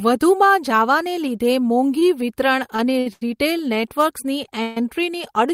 વધુમાં જાવાને લીધે મોંઘી વિતરણ અને રિટેલ નેટવર્કસની એન્ટ્રીની